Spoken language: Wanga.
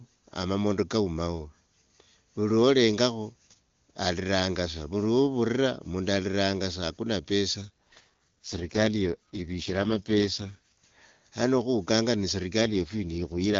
amamondo kaumao, vuli wolengakho aliranga sa, vuli wovulira mundu aliranga sa hakuna pesa. serikali yo, ivishre amapesa, yani kho ukanga ni sirikali yefu ikhu